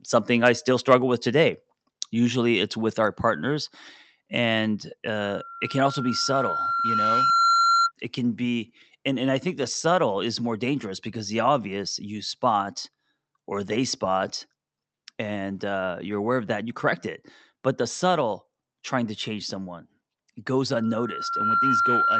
something I still struggle with today. Usually it's with our partners, and uh, it can also be subtle, you know? It can be, and, and I think the subtle is more dangerous because the obvious you spot or they spot, and uh, you're aware of that, you correct it. But the subtle, trying to change someone. goes unnoticed. And when things go unnoticed,